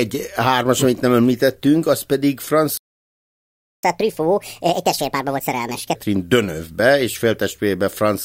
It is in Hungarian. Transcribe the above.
egy hármas, amit nem említettünk, az pedig François Truffaut eh, egy testvérpárba volt szerelmes, Catherine Dönövbe, és féltestvérbe François